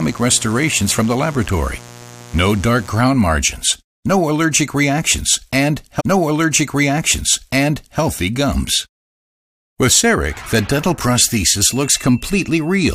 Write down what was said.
restorations from the laboratory. No dark ground margins, no allergic reactions, and healthy gums. With CEREC, the dental prosthesis looks completely real.